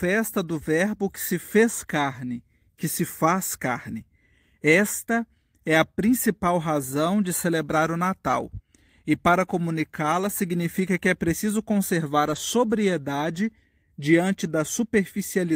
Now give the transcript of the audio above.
festa do Verbo que se fez carne, que se faz carne. Esta é a principal razão de celebrar o Natal. E para comunicá-la significa que é preciso conservar a sobriedade diante da superficialidade